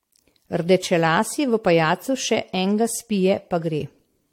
Rdečelasi v pajacu še enga spije pa gre.